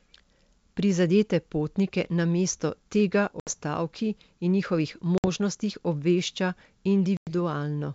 Prizadete potnike namesto tega stavki in njihovih možnostih obvešča individualno.